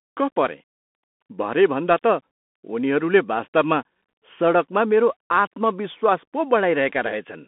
परेँ। भरे भन्दा त उनीहरूले वास्तवमा सडकमा मेरो आत्मविश्वास पो बढाइरहेका रहेछन्।